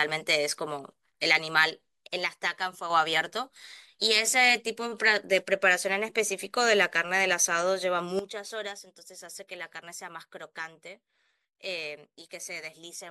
literalmente es como el animal en la estaca en fuego abierto. Y ese tipo de pre- de preparación en específico de la carne del asado lleva muchas horas, entonces hace que la carne sea más crocante em, y que se deslice